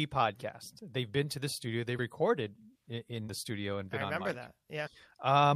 podcast. They've been to the studio. They've recorded in the studio and been. I remember that. Yeah. Um,